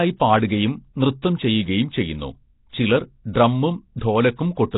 പാടുകയും നൃത്തം ചെയ്യുകയും ചെയ്യുന്നു, ചിലർ ഡ്രമ്മും ധോലക്കും കൊട്ടുന്നു.